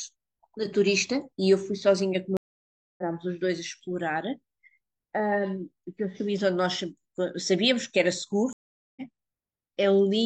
de turista, e eu fui sozinha com o andámos os dois a explorar, ahm, aqueles caminhos onde nós sempre- sabíamos que era seguro, é? É lindo,